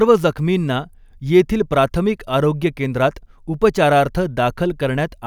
सर्व जखमींना येथील प्राथमिक आरोग्य केंद्रात उपचारार्थ दाखल करण्यात